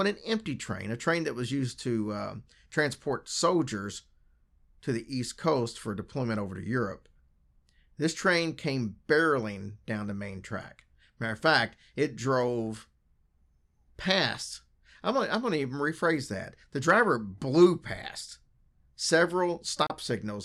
when an empty train, a train that was used to uh, transport soldiers to the East Coast for deployment over to Europe, this train came barreling down the main track. Matter of fact, it drove past. I'm going I'm to even rephrase that. The driver blew past several stop signals